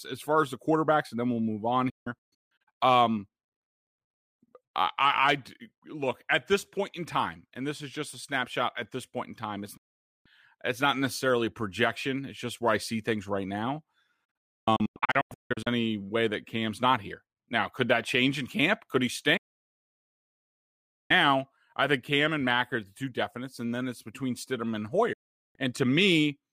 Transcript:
as far as the quarterbacks, and then we'll move on here. Um, I, I, look at this point in time, and this is just a snapshot at this point in time. It's it's not necessarily projection. It's just where I see things right now. Um, I don't think there's any way that Cam's not here now. Could that change in camp? Could he stink? now, I think Cam and Mac are the two definites, and then it's between Stidham and Hoyer. And to me,